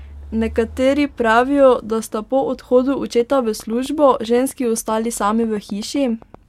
Nekateri pravijo, da sta po odhodu očeta v službo, ženski ostali sami v hiši.